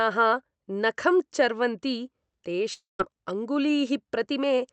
नखं चर्वन्ति तेषां अङ्गुलीः प्रति मे